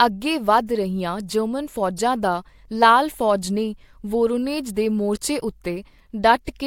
ਅੱਗੇ ਵਧ ਰਹੀਆਂ ਜਰਮਨ ਫ਼ੌਜਾਂ ਦਾ ਲਾਲ ਫ਼ੌਜ ਨੇ ਵੋਰੋਨੇਝ ਦੇ ਮੋਰਚੇ ਉੱਤੇ ਡਟਕੇ